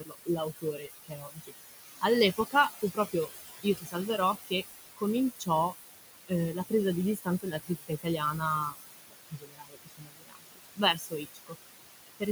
l'autore che è oggi. All'epoca fu proprio Io ti salverò che cominciò eh, la presa di distanza della critica italiana in generale possiamo dire anche, verso Hitchcock. Per